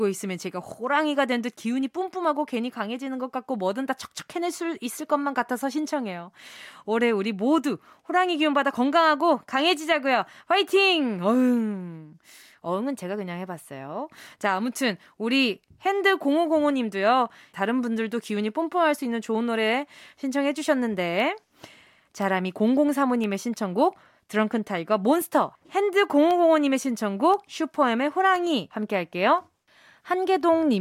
있으면 제가 호랑이가 된 듯 기운이 뿜뿜하고 괜히 강해지는 것 같고 뭐든 다 척척 해낼 수 있을 것만 같아서 신청해요. 올해 우리 모두 호랑이 기운 받아 건강하고 강해지자고요. 화이팅! 어흥. 어흥은 제가 그냥 해봤어요. 자, 아무튼 우리 핸드 0505님도요. 다른 분들도 기운이 뿜뿜할 수 있는 좋은 노래 신청해 주셨는데 자람이 0035님의 신청곡 드렁큰 타이거 몬스터 핸드 0505님의 신청곡 슈퍼엠의 호랑이 함께 할게요. 한계동